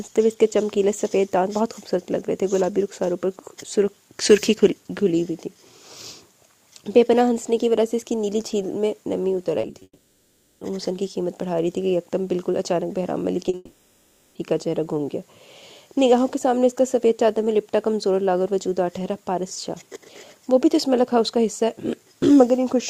हंसते हुए इसके चमकीले सफ़ेद दांत बहुत खूबसूरत लग रहे थे गुलाबी रुखसारों पर सुर्खी खुली हुई थी बेपना हंसने की वजह से इसकी नीली झील में नमी उतर आई थी हुसन की कीमत बढ़ा रही थी कि यकदम बिल्कुल अचानक बहराम मलिक की फीका चेहरा घूम गया निगाहों के सामने इसका सफ़ेद चादर में लिपटा कमज़ोर लागर वजूदा ठहरा पारस शाह वो भी तो इस मलक हाउस का हिस्सा है मगर इन खुशियों